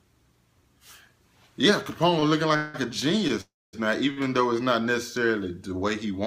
Yeah, Capone was looking like a genius now, even though it's not necessarily the way he